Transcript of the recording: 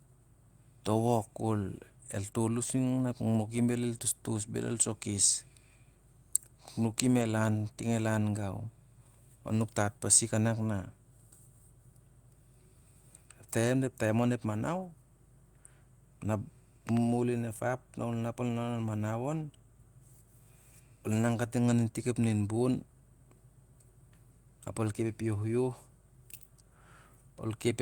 to wok kol el tol u sa kana ep nuknuk iau bel el tostos, bel el sokes ep nakaukim el an ting el an gace ol nak tat pasi kanak na ep taim, ep taim onep manace ep moaid in ep, ap na u nga ol lan inan kating daitik ep nea been ap ol kep ep yuhyuh ol kep